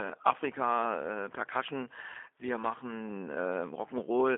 Afrika äh, Percussion, wir machen äh, Rock'n'Roll,